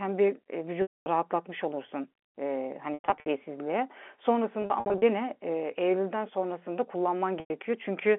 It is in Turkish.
Hem bir e, vücudu rahatlatmış olursun. e, hani takviyesizliğe. Sonrasında ama gene e, Eylül'den sonrasında kullanman gerekiyor. Çünkü